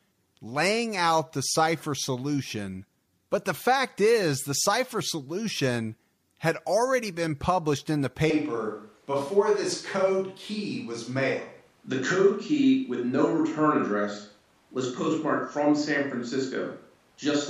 laying out the cipher solution. But the fact is, the cipher solution had already been published in the paper before this code key was mailed. The code key with no return address was postmarked from San Francisco, just